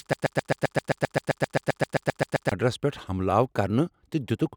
commanders پٮ۪ٹھ حملہٕ آو کرنہٕ تہٕ دِتھکھ